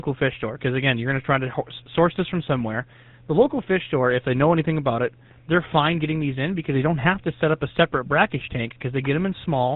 local fish store, because again, you're going to try to ho- source this from somewhere. The local fish store, if they know anything about it, they're fine getting these in because they don't have to set up a separate brackish tank because they get them in small